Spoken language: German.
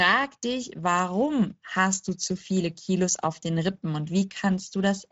Frag dich, warum hast du zu viele Kilos auf den Rippen und wie kannst du das